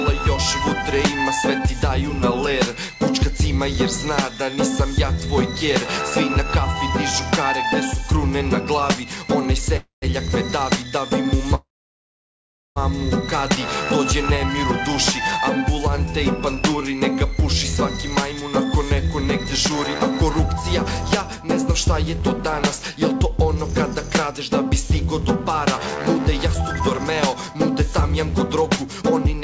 još vutre ima, sve ti daju na ler Pučka cima jer zna da nisam ja tvoj ker Svi na kafi Vežu kare gde su krune na glavi Onaj seljak me davi, davi mu mamu u kadi Dođe nemir u duši, ambulante i panduri Neka puši svaki majmun ako neko negde žuri A korupcija, ja ne znam šta je to danas Jel to ono kada kradeš da bi stigo do para Mude jastuk dormeo, mude tamjam kod rogu Oni ne